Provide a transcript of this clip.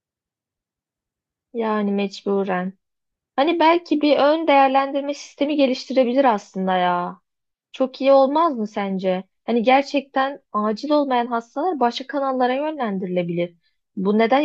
Yani mecburen. Hani belki bir ön değerlendirme sistemi geliştirebilir aslında ya. Çok iyi olmaz mı sence? Hani gerçekten acil olmayan hastalar başka kanallara yönlendirilebilir. Bu neden